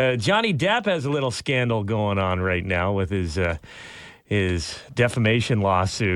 Uh, Johnny Depp has a little scandal going on right now with his uh, his defamation lawsuit